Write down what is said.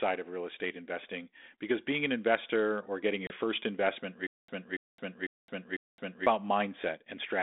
side of real estate investing because being an investor or getting your first investment about mindset and